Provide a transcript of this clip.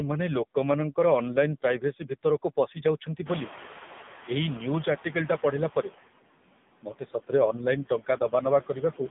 ଲୋକମାନଙ୍କର online privacy ଭିତରକୁ ପଶି ଯାଉଛନ୍ତି ବୋଲି ଏଇ ନ୍ୟୁଜ୍ ଆର୍ଟିକଲ୍‌ଟା ପଢ଼ିଲା ପରେ ମତେ ସତରେ ଅନ୍ଲାଇନ୍ ଟଙ୍କା ଦବା ନବା କରିବାକୁ